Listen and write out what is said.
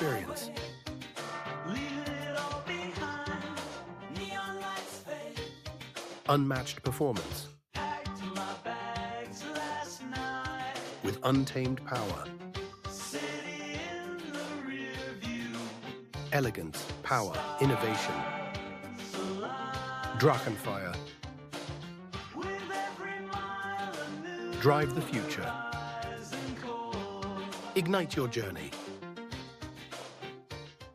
experience. Unmatched performance. With untamed power. Elegance, power, innovation. Drachenfyre. Drive the future. Ignite your journey.